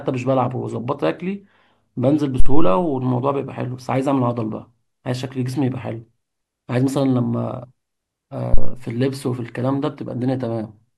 مش بلعب وظبطت اكلي بنزل بسهوله والموضوع بيبقى حلو بس عايز اعمل عضل بقى عايز شكل جسمي يبقى حلو عايز مثلا لما آه، في اللبس وفي الكلام ده بتبقى الدنيا تمام